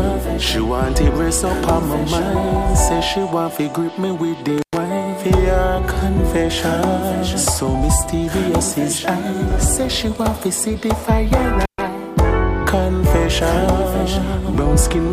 she want to brace up on my mind. Say she want to grip me with the wine. Fear her confession, so mysterious is she. Say she want to see the fire confession. Brown skin